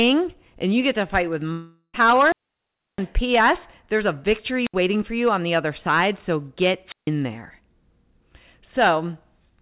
king, and you get to fight with my power. P.S., there's a victory waiting for you on the other side, so get in there. So